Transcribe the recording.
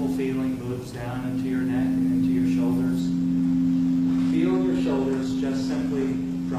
feeling moves down into your neck and into your shoulders. Feel your shoulders just simply